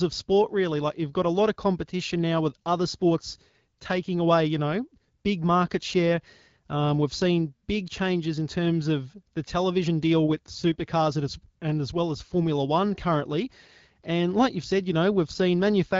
of sport really? Like you've got a lot of competition now with other sports taking away, you know, big market share. Um, we've seen big changes in terms of the television deal with supercars and as, and as well as Formula One currently. And like you've said, you know, we've seen manufacturers